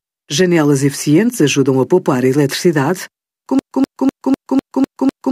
janelas eficientes ajudam a poupar a eletricidade, como